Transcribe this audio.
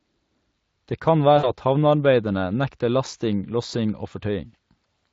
Det kan være at havnearbeiderne nekter lasting, lossing og fortøying.